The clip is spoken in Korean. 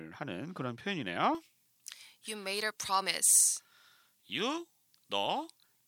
하는 그런 표현이네요. You made a promise. You 너